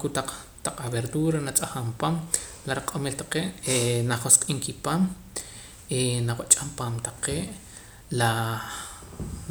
kotaq taq averdura natz'ajam paam la riq'omil taqee' e najosq'iim kipaamm e nawach'am paam taqee' laa